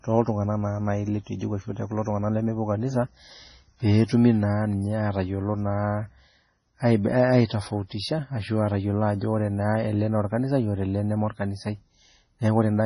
toltungani naaji leitu ejeu ashu tookulo tungank lemepuo kanisa pee etumi naa ninye aitofautisha ayiolou ajo ore ele naa orkanisai, ore ele neme orkanisai ,neeku ore naaji